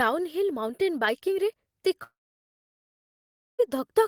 down heel mountain ବାଇକିଂରେ ତୀଖ ଧକ୍‌ଧକ୍